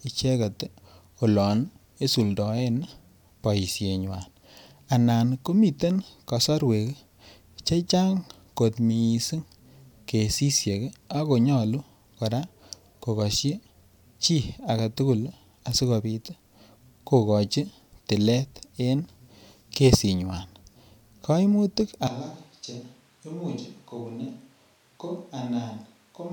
icheget olon isuldoen boisienywa anan komiten kasarwek Che Chang kot mising kesisiek ak ko nyolu kora ko kosyi asi kobit kogochi tilet en kesinywa kaimutik alak Che Imuch kobune ko Anan